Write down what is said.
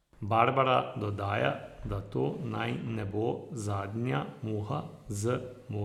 Barbara dodaja, da to naj ne bo zadnja muha z